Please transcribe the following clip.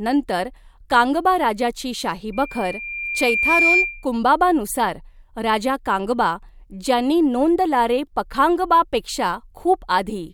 नंतर, कांगबा राजाची शाही बखर, चैथारोल कुंबाबानुसार, राजा कांगबा, ज्यांनी नोंद लारे पखांगबापेक्षा खूप आधी